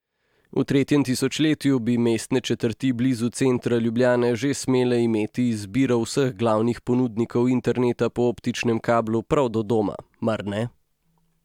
V tretjem tisočletju bi mestne četrti blizu centra Ljubljane že smele imeti izbiro vseh glavnih ponudnikov interneta po optičnem kablu prav do doma, mar ne?